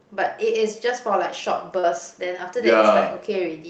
but it is just for like short burst then after that it's like okay already